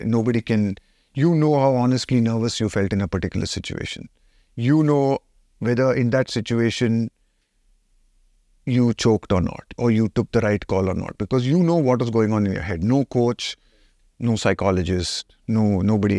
nobody can you know how honestly nervous you felt in a particular situation you know whether in that situation you choked or not, or you took the right call or not, because you know what is going on in your head. No coach, no psychologist, no nobody